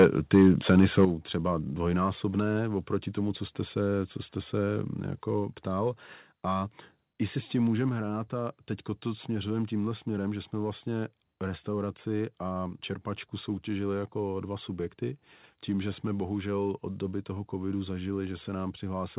ty ceny jsou třeba dvojnásobné oproti tomu, co jste se, co jste se jako ptal. A i si s tím můžeme hrát a teď to směřujeme tímhle směrem, že jsme vlastně restauraci a čerpačku soutěžili jako dva subjekty. Tím, že jsme bohužel od doby toho covidu zažili, že se nám přihlásila